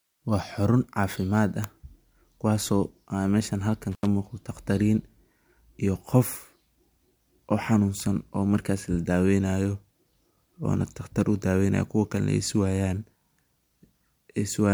Waxa xarun cafimad ah kuwaso meshan halkan muqdan oo la dakhtarin iyo qof oo markasi oo xanunsan oo la daweynayo ,ona dakhtar u dawey nayo kuwa kalena ay sugayan